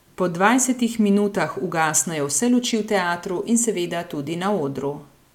Po dvajsetih minutah ugasnejo vse luči v teatru in seveda tudi na odru.